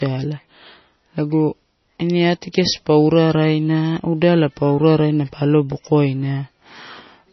waisala. Lago ine atikiaia a pa uraraina, uddala pa uraraina pa alo bokoina,